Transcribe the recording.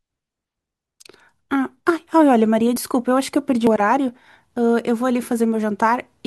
Ah, ai, ai, olha, Maria, desculpa, eu acho que eu perdi horário. Ah, eu vou ali fazer meu jantar